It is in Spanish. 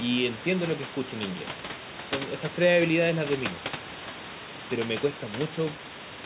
y entiendo lo que escucho en inglés. Son esas tres habilidades las domino, pero me cuesta mucho